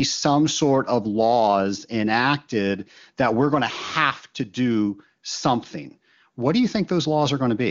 some sort of laws enacted that we're going to have to do something. What do you think those laws are going to be?